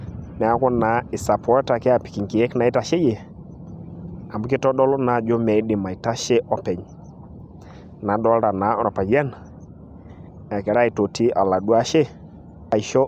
neeku naa isapootaki aapik inkeek naitasheyie, amu kitodolu naa ajo meidim aitasho openy, nadoolta naa orpayian egira aitashe aiso